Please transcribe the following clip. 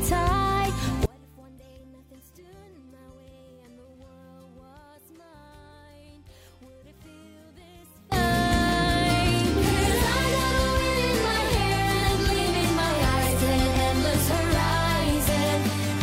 untied?